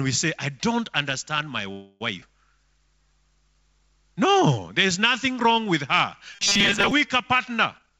we say, I don't understand my wife. No, there's nothing wrong with her. She is a weaker partner.